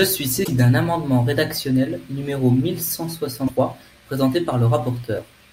suis saisi d’un amendement rédactionnel, numéro mille cent soixante-trois, présenté par le rapporteur.